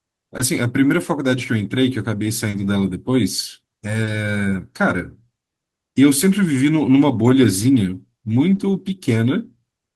assim, a primeira faculdade que eu entrei, que eu acabei saindo dela depois, é, cara. Eu sempre vivi nu- numa bolhazinha muito pequena,